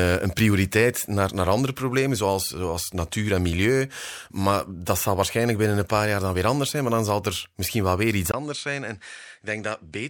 eh, een prioriteit naar, naar andere problemen, zoals, zoals natuur en milieu. Maar dat zal waarschijnlijk binnen een paar jaar dan weer anders zijn. Maar dan zal er misschien wel weer iets anders zijn. En ik denk dat beter